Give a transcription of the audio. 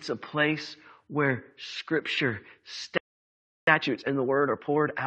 a place where scripture, statutes, and the word are poured